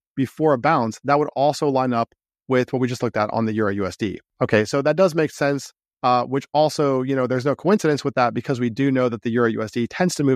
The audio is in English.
before a bounce, that would also line up with what we just looked at on the Euro USD. Okay, so that does make sense. Uh, which also, you know, there's no coincidence with that because we do know that the Euro USD tends to move